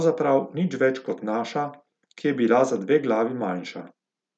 Pravzaprav nič več kot naša, ki je bila za dve glavi manjša.